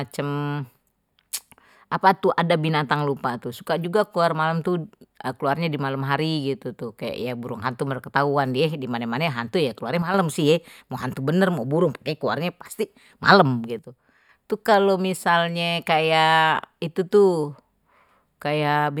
semacam apa tuh ada binatang lupa tuh suka juga keluar malam tuh keluarnya di malam hari, gitu tuh kayak yang burung hantu baru ketahuan deh di mana-mana hantu ya kemarin malam sih mau hantu bener mau burung keluarnya pasti malam gitu loh itu kalau misalnya kayak itu tuh kayak